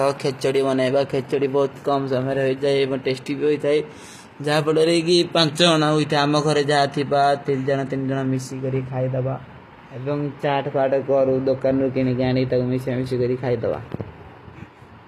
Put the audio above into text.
ଖେଚ୍ଚୋଡୀ ମନେଵା। ଖେଚ୍ଚୋଡୀ ବହୁତ କମ ସମଯର ହୋ ଜାଏ, ବହୁତ ଟେସ୍ଟୀ ଭୀ ହୋ ଇତାଈ। ଜବ ପଡେଗୀ ପାଂଚୋ ହୋନା, ଉଠେ ଆମା ଖରେ ଜାତୀ ପା, ତୀଲ ଜାନା, ତୀଲ ଜାନା ମିଶୀ କରୀ ଖାଈ ଦବା। ଅଗର ମୁଝେ ଚାଟ ପାଡେ କରୂ, ଦୋକାର ନୋର କେନୀ ଗଯାନୀ ତକ ମିଶୀ କରୀ ଖାଈ ଦବା।